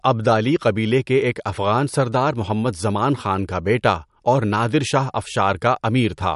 ابدالی قبیلے کے ایک افغان سردار محمد زمان خان کا بیٹا اور نادر شاہ افشار کا امیر تھا۔